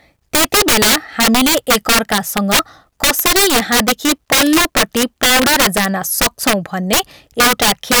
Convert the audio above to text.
त्यतिबेला हामीले एकार्कासँग कसरी यहाँदेखि पल्लोपट्टि पौडेर जान सक्छौँ भन्ने एउटा खेल